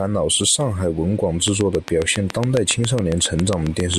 烦恼是上海文广制作的表现当代青少年成长的电视